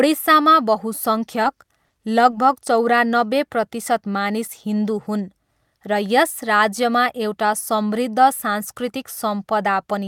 ओडिसामा बहुसङ्ख्यक, लगभग चौरानब्बे प्रतिशत मानिस हिन्दु हुन् र यस राज्यमा एउटा समृद्ध सांस्कृतिक सम्पदा पनि